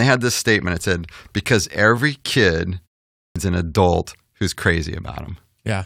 they had this statement. It said, because every kid needs an adult who's crazy about them. Yeah.